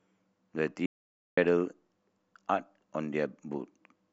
the teenager paddled hard on their boat